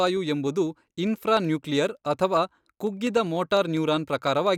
ಎಂಬುದು ಇನ್ಫ್ರಾನ್ಯೂಕ್ಲಿಯರ್ ಅಥವಾ ಕುಗ್ಗಿದ ಮೋಟಾರ್ ನ್ಯೂರಾನ್ ಪ್ರಕಾರವಾಗಿರುತ್ತದೆ.